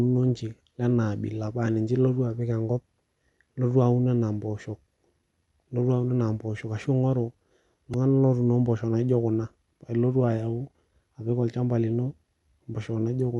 nji ashua enabila paa ninche ilotu apik enkop ilotu aun enaa mpoosho aashu ingoru mpooshok naijo kuna paa ilotu apik enkop